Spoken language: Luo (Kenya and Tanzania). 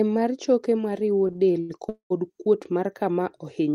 mar choke mariwo del kod kuot mar kama ohinyore